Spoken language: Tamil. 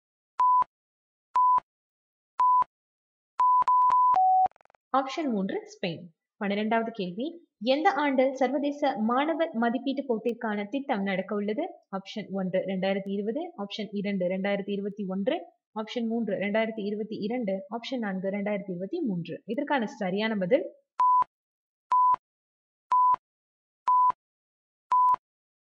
ஆப்ஷன் மூன்று ஸ்பெயின் பன்னிரெண்டாவது கேள்வி எந்த ஆண்டு சர்வதேச மாணவர் மதிப்பீட்டு போட்டிற்கான திட்டம் நடக்க உள்ளது ஆப்ஷன் ஒன்று இரண்டாயிரத்தி இருபது ஆப்ஷன் இரண்டு இரண்டாயிரத்தி இருபத்தி ஒன்று ஆப்ஷன் மூன்று ரெண்டாயிரத்தி இருபத்தி இரண்டு ஆப்ஷன் நான்கு ரெண்டாயிரத்தி இருபத்தி மூன்று இதற்கான சரியான பதில்